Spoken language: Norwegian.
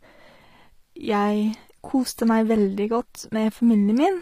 Jeg koste meg veldig godt med familien min.